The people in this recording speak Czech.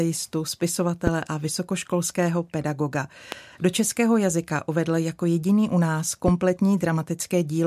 esejistu, spisovatele a vysokoškolského pedagoga. Do českého jazyka uvedl jako jediný u nás kompletní dramatické dílo